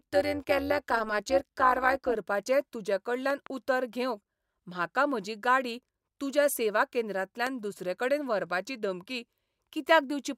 तरेन केल्ल्या कामाचेर कारवाय करपाचें तूजेकडल्यान उतर घेवंक म्हाका म्हजी गाडी तुज्या सेवा केंद्रांतल्यान दुसरेकडेन व्हरपाची धमकी कित्याक दिवची